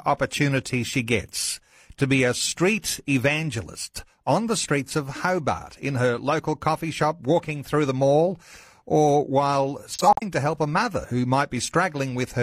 opportunity she gets to be a street evangelist on the streets of Hobart, in her local coffee shop, walking through the mall, or while stopping to help a mother who might be straggling with her